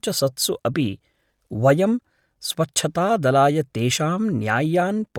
च सत्सु अपि वयं स्वच्छतादलाय तेषां न्याय्यान्